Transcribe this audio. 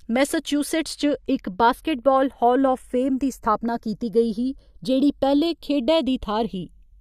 Massachusetts च इक basketball hall of fame दी स्थापना कीती गेई ही, जेह्‌‌ड़ी पैह्‌‌‌ले खेढै दी थाह्‌‌‌र ही।